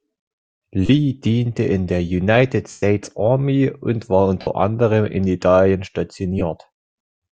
Lee diente in der United States Army und war unter anderem in Italien stationiert.